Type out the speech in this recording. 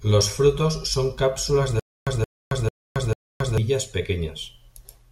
Los frutos son cápsulas de semillas pequeñas.